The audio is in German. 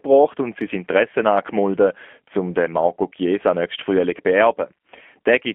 gebracht und sein Interesse angemeldet, um den Marco Chiesa nächsten Frühling zu beerben. Der gibt